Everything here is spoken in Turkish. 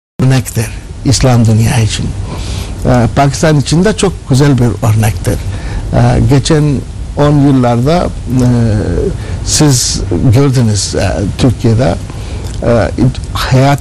örnektir İslam dünya için. Ee, Pakistan için de çok güzel bir örnektir. Ee, geçen 10 yıllarda e, siz gördünüz e, Türkiye'de e, hayat